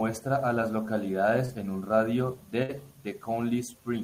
muestra a las localidades en un radio de de Connelly Springs.